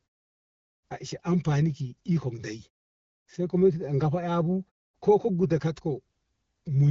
a ishe amfani ka ikon deyi se kuma gafa eybu ko ka guda katko muni